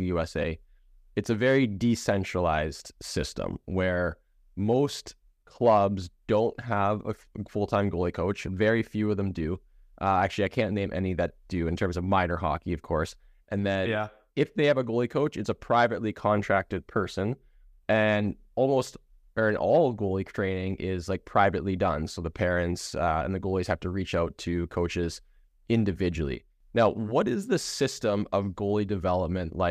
USA, it's a very decentralized system where most clubs don't have a full time goalie coach. Very few of them do. Uh, actually, I can't name any that do in terms of minor hockey, of course. And then yeah. if they have a goalie coach, it's a privately contracted person and almost or in all goalie training is like privately done. So the parents uh, and the goalies have to reach out to coaches individually. Now, what is the system of goalie development